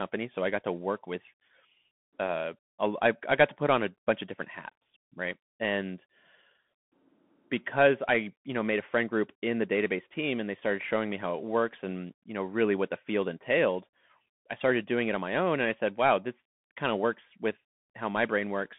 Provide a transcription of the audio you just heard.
company, so I got to work with. Uh, I, I got to put on a bunch of different hats, right? And because I, you know, made a friend group in the database team and they started showing me how it works and, you know, really what the field entailed, I started doing it on my own and I said, wow, this kind of works with how my brain works.